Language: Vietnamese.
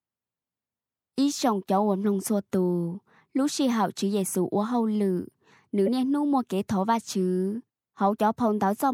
Ý chồng cháu ổn lòng xua tù, lũ chi hào chữ dây xuống quá hậu lự nữ niên nu mua kế thổ và chứ hậu cho phong táo do